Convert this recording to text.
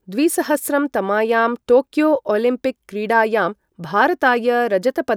द्विसहस्रं तमायां Tokyo Olympic क्रीडायां भारताय रजतपदकम्